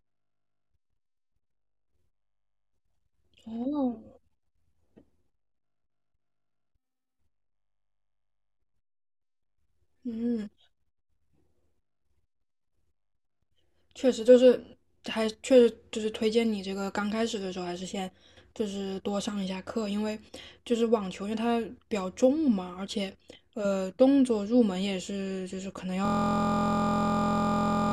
哦，嗯，确实就是还确实就是推荐你这个刚开始的时候还是先就是多上一下课，因为就是网球，因为它比较重嘛，而且呃动作入门也是就是可能要